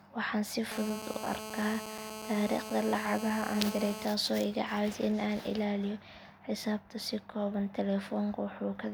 waxaan si fudud u arkaa taariikhda lacagaha aan diray taasoo iga caawisa in aan ilaaliyo xisaabta si kooban telefoonka wuxuu ka